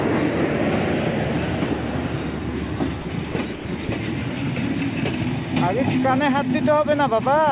আগে কানে হাত দিতে হবে না বাবা